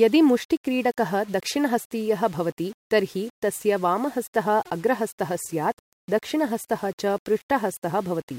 यदि मुष्टिक्रीडकः दक्षिणहस्तीयः भवति तर्हि तस्य वामहस्तः अग्रहस्तः स्यात्, दक्षिणहस्तः च पृष्ठहस्तः भवति।